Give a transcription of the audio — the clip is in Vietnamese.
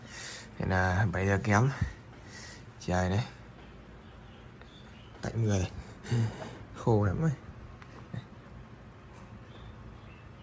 thế là 7 giờ kém trời đấy tại người khô lắm rồi